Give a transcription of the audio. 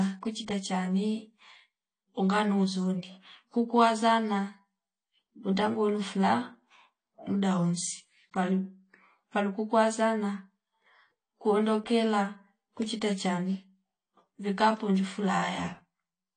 kuchi tachani unga nuu uzuni kukuwazana utangulu fulaha mdaa wonsi palip palukukuwazana kuondokela kuchi techani vikapunju fulaha ya